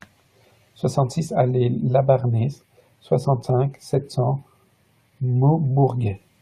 soixante-six allées Labarnés, soixante-cinq, sept cents, Maubourguet